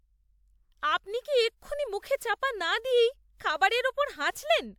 আপনি কি এক্ষুনি মুখে চাপা না দিয়েই খাবারের উপর হাঁচলেন?